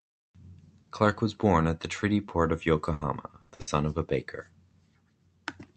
Clarke was born at the treaty port of Yokohama, the son of a baker.